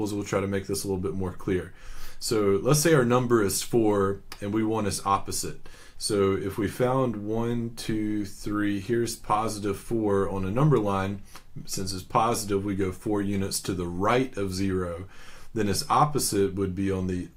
We'll try to make this a little bit more clear. So let's say our number is 4 and we want its opposite. So if we found 1, 2, 3, here's positive 4 on a number line, since it's positive we go 4 units to the right of 0, then its opposite would be on the